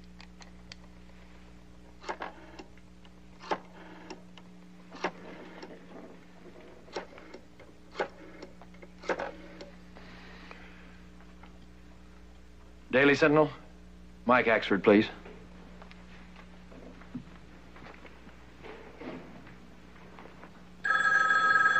Daily Sentinel, Mike Axford, please.